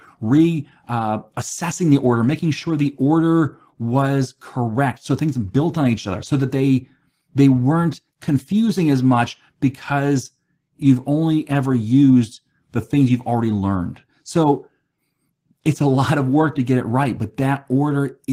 re uh, assessing the order, making sure the order was correct. So things built on each other so that they, they weren't confusing as much because you've only ever used the things you've already learned. So it's a lot of work to get it right, but that order